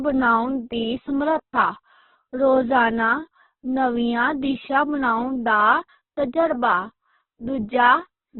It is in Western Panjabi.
بناؤندی سمرتھا۔ روزانہ نویاں ڈشاں بناؤنا۔ دوجا،